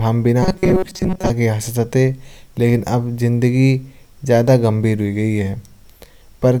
हम बिना किसी चिंता के हंसते। लेकिन अब जिंदगी ज्यादा गंभीर हो गई है पर